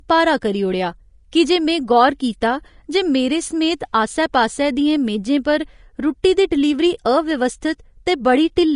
भारा करी ओड़ेआ की जे में गौर कीता जे मेरे समेत आस्सै पास्सै दियें मेजें पर रुट्टी दी डलीवरी अव्यवस्थत ते बड़ी ढिल्ली